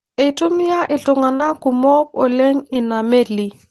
Eitumia iltung'anak kumok oleng' ina meli